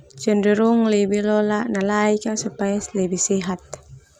Cenderung lebih no nalaik supaya lebih sehat.